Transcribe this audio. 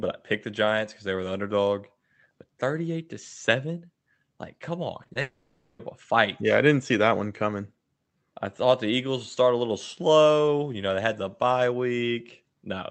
but I picked the Giants because they were the underdog. But 38 to 7? Like, come on. They up a fight. Yeah, I didn't see that one coming. I thought the Eagles start a little slow. You know, they had the bye week. No,